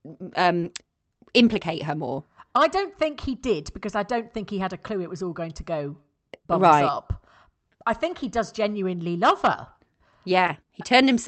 um, implicate her more? I don't think he did because I don't think he had a clue it was all going to go bums right. up. I think he does genuinely love her. Yeah, he turned